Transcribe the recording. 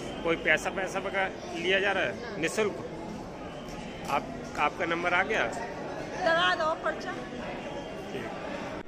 कोई पैसा पैसा वगैरह लिया जा रहा है निःशुल्क आप आपका नंबर आ गया लगा दो पर्चा